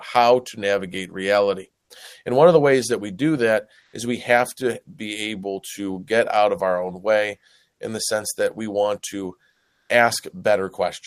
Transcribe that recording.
how to navigate reality. And one of the ways that we do that is we have to be able to get out of our own way in the sense that we want to ask better questions.